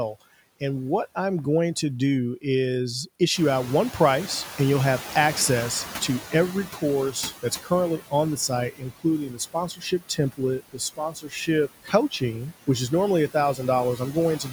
And what I'm going to do is issue out one price, and you'll have access to every course that's currently on the site, including the sponsorship template, the sponsorship coaching, which is normally $1,000. I'm going to